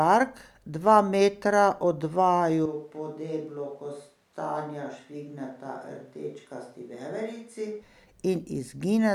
park, dva metra od vaju po deblu kostanja švigneta rdečkasti veverici in izgineta